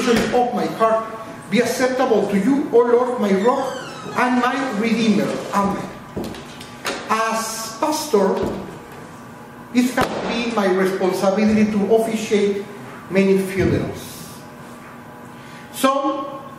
of my heart be acceptable to you, O Lord, my rock and my redeemer. Amen. As pastor, it has been my responsibility to officiate many funerals. Some